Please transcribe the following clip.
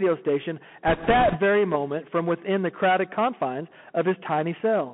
station at that very moment from within the crowded confines of his tiny cell.